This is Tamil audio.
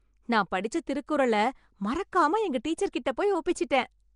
நான் படிச்ச திருக்குறள் மறக்காம எங்க டீச்சர் கிட்ட போய் ஒப்பிச்சிட்டேன்.